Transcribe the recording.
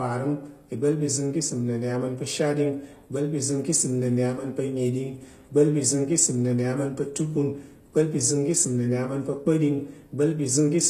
parəm, iigba̱l ka̱ isəm nəna̱n satɗing, igba̱l ka̱ isəm nəna̱n anəna̱nigba̱l ka̱ isəm nəna̱n ama̱n pa̱ tukun, iigba̱l ka̱ isəm nəna̱n ama̱n pa̱ kpa̱ɗing, igba̱l ka̱ isəm